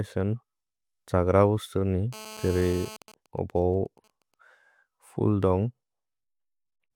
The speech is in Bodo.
लोकेसन्। त्सग्र उस्तु नि तेरे ओबो फुल् दोन्ग्।